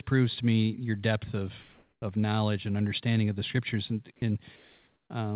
proves to me your depth of of knowledge and understanding of the scriptures, and and um,